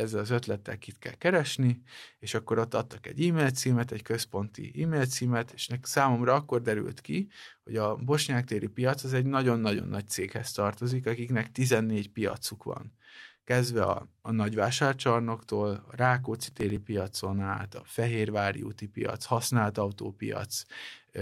ezzel az ötlettel kit kell keresni, és akkor ott adtak egy e-mail címet, egy központi e-mail címet, és nek számomra akkor derült ki, hogy a bosnyák téri piac az egy nagyon-nagyon nagy céghez tartozik, akiknek 14 piacuk van. Kezdve a, a nagyvásárcsarnoktól, a Rákóczi téri piacon át, a Fehérvári úti piac, használt autópiac,